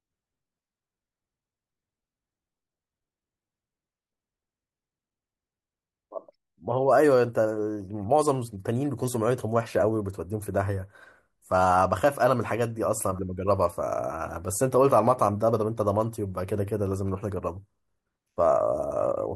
ما هو ايوه انت معظم التانيين بيكون سمعتهم وحشه قوي وبتوديهم في داهيه فبخاف انا من الحاجات دي اصلا قبل ما اجربها ف بس انت قلت على المطعم ده بدل انت ضمنتي يبقى كده كده لازم نروح نجربه ف